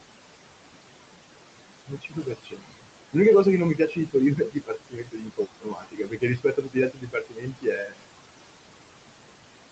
un 5%. L'unica cosa che non mi piace di Torino è il dipartimento di informatica, perché rispetto a tutti gli altri dipartimenti è,